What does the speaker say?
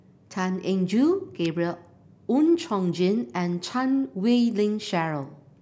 Tan Eng Joo Gabriel Oon Chong Jin and Chan Wei Ling Cheryl